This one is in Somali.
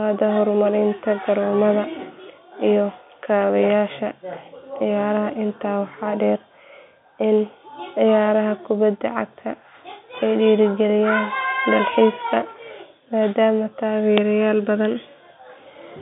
qaaday horumarinta garoomada iyo kaabayaasha ciyaaraha intaa waxaa dheer in ciyaaraha kubada cagta ay dhiirrigeliyaan dalxiiska maadaama taageerayaal badan